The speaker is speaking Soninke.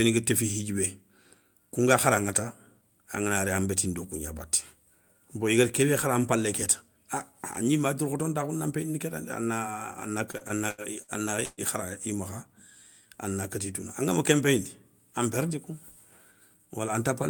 béni ga téfi hidjibé, kounga kharaŋa ta angana ri an bétini do kougna baté, bo i gada ké bé khara an palé kéta, a a gnima dourkhotontakhou na npéyindini ketandé. Ana, a na kat, a na i khara i makha, a na kati tounou angama ké npéyindi a npérdi kouŋa, wala a n